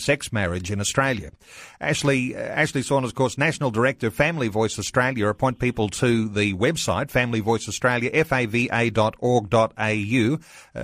marriage in Australia. Ashley, uh, Ashley Saunders, of course, National Director of Family Voice Australia, appoint people to the website, Family Voice Australia fava.org.au uh,